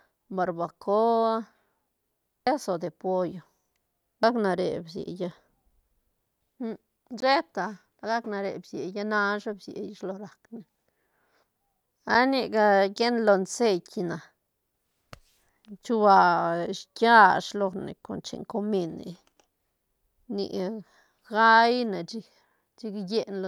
barbacoa eso de pollo la gac nare bisiella sheta la gac nare bsiella nasha bsiella shilo rac ne a nic rquiea lo ceit na chu shiit kiash lone con chen comine ni gaine chic- chic yene lo